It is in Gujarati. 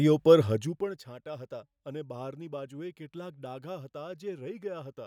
પર હજુ પણ છાંટા હતાં અને બહારની બાજુએ કેટલાક ડાઘા હતાં, જે રહી ગયા હતા.